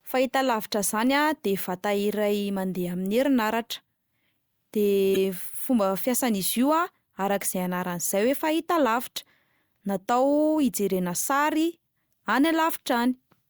Fahitalavitra zany a de vata iray mandeha amin'ny herinaratra, de f- fomba fiasan'izy io arak'izay anarany izay hoe fahitalavitra, natao hijerena sary any alavitra any,